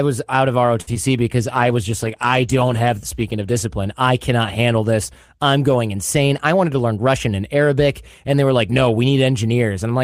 was out of ROTC because I was just like, I don't have. Speaking of discipline, I cannot handle this. I'm going insane. I wanted to learn Russian and Arabic, and they were like, No, we need engineers, and I'm like,